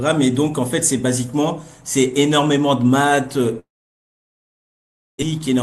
programme. Et donc en fait c'est basiquement, c'est énormément de maths, euh, physique,